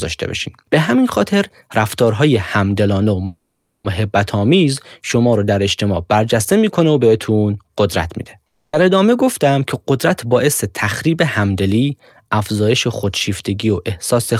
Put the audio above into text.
گذاشته بشین به همین خاطر رفتارهای همدلانه و محبت آمیز شما رو در اجتماع برجسته میکنه و بهتون قدرت میده در ادامه گفتم که قدرت باعث تخریب همدلی، افزایش خودشیفتگی و احساس